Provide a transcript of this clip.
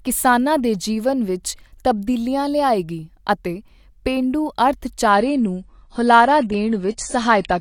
ਕਿਸਾਨਾਂ ਦੇ ਜੀਵਨ ਵਿੱਚ ਤਬਦੀਲੀਆਂ ਲਿਆਏਗੀ ਅਤੇ ਪੇਂਡੂ ਅਰਥਚਾਰੇ ਨੂੰ ਹੁਲਾਰਾ ਦੇਣ ਵਿੱਚ ਸਹਾਇਤਾ